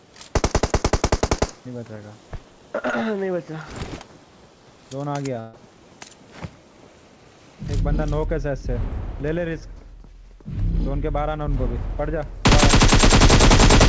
नहीं बचेगा नहीं बचा जोन आ गया एक बंदा नोक है से ले ले रिस्क जोन के बाहर आना उनको भी पड़ जा